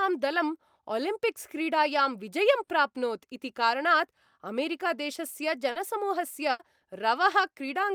दलं ओलिम्पिक्स् क्रीडायां विजयं प्राप्नोत् इति कारणात् अमेरिकादेशस्य जनसमूहस्य रवः क्रीडाङ्गणे